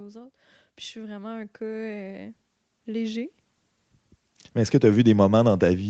aux autres. Puis, je suis vraiment un cas euh, léger. Mais est-ce que tu as vu des moments dans ta vie